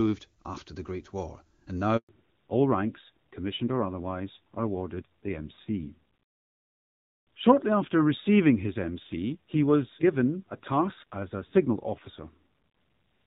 removed after the Great War, and now all ranks, commissioned or otherwise, are awarded the MC. Shortly after receiving his MC, he was given a task as a signal officer